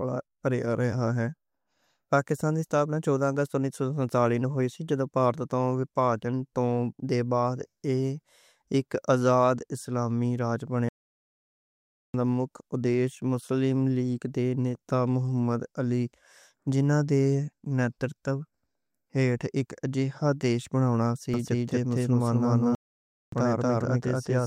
پرانا ہے۔ پاکستان دی ستاپنا چوداں اگست نوں ہوئی سی جدوں بھارت توں وِبھاجن ہویا۔ اس توں بعد اے اک آزاد اسلامی ریاست بنیا۔